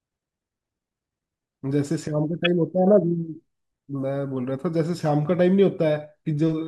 जैसे शाम का टाइम होता है ना जो मैं बोल रहा था जैसे शाम का टाइम नहीं होता है कि जो